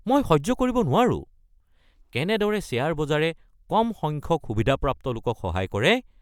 মই সহ্য কৰিব নোৱাৰো কেনেদৰে শ্বেয়াৰ বজাৰে কম সংখ্যক সুবিধাপ্ৰাপ্ত লোকক সহায় কৰে